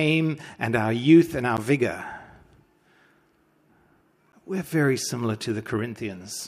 fame and our youth and our vigor. We're very similar to the Corinthians